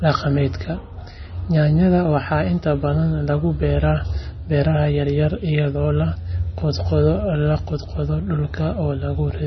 dhaqameedka. Yaanyada waxaa inta badan lagu beeraa beeraha yaryar iyadoo la qodqodo dhulka oo lagu